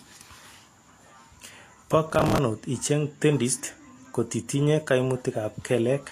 Bo kamanuut icheng dentist kotitinye kaimutik ak keleek